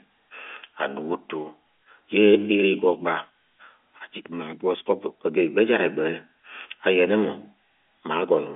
anugo utu ye ere ga ogba egbege ejar egbege ayene mo ma agono